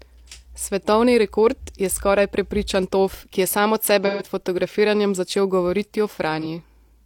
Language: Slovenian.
Svetovni rekord, je skoraj prepričan Tof, ki je sam od sebe med fotografiranjem začel govoriti o Franji.